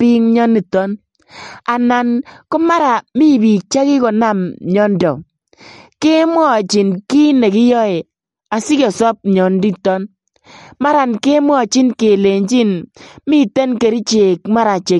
bik miando niton anan komara mi bik chekikonam miando kemwachinbbik ki nekiyae asikosob miando niton mara kemwachin kelenchinmiten kerchek mara